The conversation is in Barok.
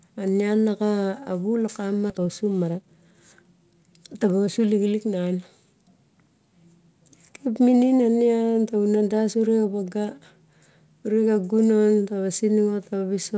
awu lok tava osu maran taba osu ixilok nan. Kip minin a ning tara unan das ure xa vag ure xa gunon tava simingot tava visok